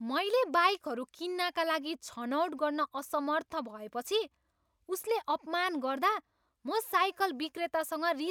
मैले बाइकहरू किन्नाका लागि छनौट गर्न असमर्थ भएपछि उसले अपमान गर्दा म साइकल विक्रेतासँग